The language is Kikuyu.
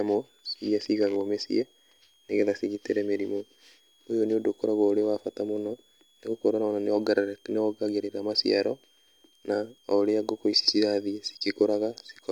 nyamũ iria cigagwo mĩciĩ nĩ getha cigitĩre mĩrimu. Ũyũ nĩ ũndũ ũkoragwo ũrĩ wa bata mũno, nĩgũkorwo ona nĩwongerere nĩwongagĩrĩra maciaro na o ũrĩa ngũkũ ici cirathiĩ cigĩkũraga,